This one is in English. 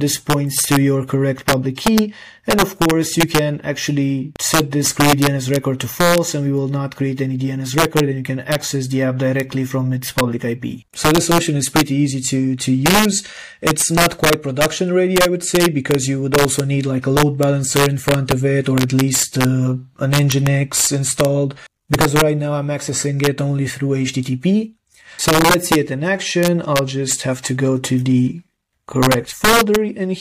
this points to your correct public key. And of course, you can actually set this create DNS record to false and we will not create any DNS record and you can access the app directly from its public IP. So this solution is pretty easy to, to use. It's not quite production ready, I would say, because you would also need like a load balancer in front of it or at least uh, an Nginx installed because right now I'm accessing it only through HTTP. So let's see it in action. I'll just have to go to the correct folder in